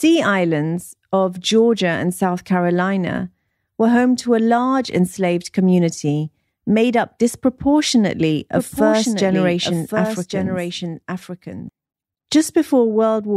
Sea Islands of Georgia and South Carolina were home to a large enslaved community made up disproportionately of first generation Africans. Just before World War